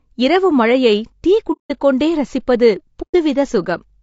இரவு மழையை டீ குடித்துக்கொண்டே இரசிப்பது புதுவித சுகம்